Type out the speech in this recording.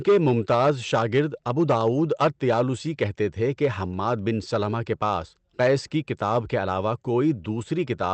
کے ممتاز شاگرد ابو داؤد الطیالُسی کہتے تھے کہ حَمّاد بن سَلَمَہ کے پاس قیس کی کتاب کےعلاوہ کوئی دوسری کتاب